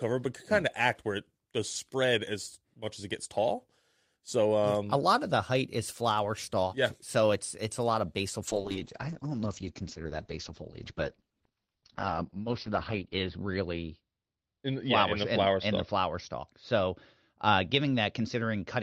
cover, but can kind of act where it does spread as much as it gets tall. So um, a lot of the height is flower stalk. Yeah. So it's it's a lot of basal foliage. I don't know if you consider that basal foliage, but uh, most of the height is really in, the, flowers, yeah, in the flower in, in the flower stalk. So uh, giving that, considering